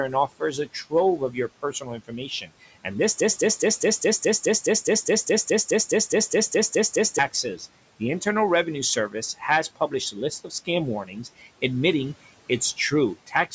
offers a trove of your personal information. And this taxes. The Internal Revenue Service has published a list of scam warnings admitting it's true. Tax